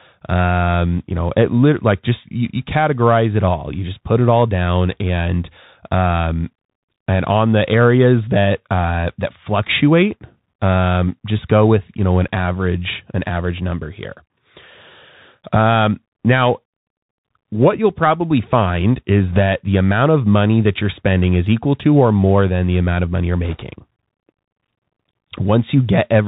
um, you know, it lit- like just you, you categorize it all. You just put it all down and um, and on the areas that uh, that fluctuate, um, just go with you know an average an average number here. Um, now what you'll probably find is that the amount of money that you're spending is equal to or more than the amount of money you're making. Once you get